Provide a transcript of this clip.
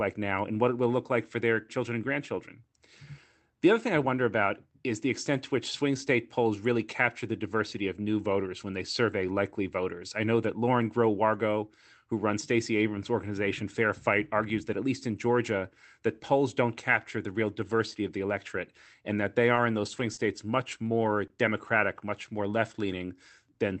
like now and what it will look like for their children and grandchildren. The other thing I wonder about is the extent to which swing state polls really capture the diversity of new voters when they survey likely voters. I know that Lauren Groh-Wargo, who runs Stacey Abrams' organization Fair Fight, argues that at least in Georgia, that polls don't capture the real diversity of the electorate, and that they are in those swing states much more democratic, much more left leaning than